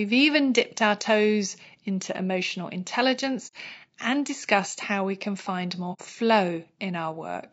We've even dipped our toes into emotional intelligence and discussed how we can find more flow in our work.